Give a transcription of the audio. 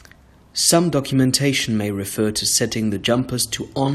Some documentation may refer to setting the jumpers to on,